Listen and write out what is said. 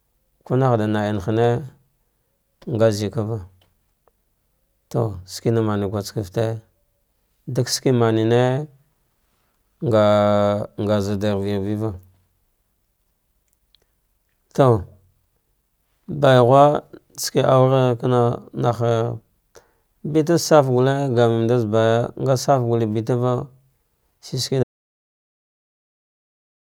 Ko nahdanen hane, nga zevava to shita kena mane suske fte, dak shnce manine ngah nga zadevivida to baighu ske dughe kana, naghe batzz sat guke gammanda za baɗa nga sat gulle beta vuh, shi shinkina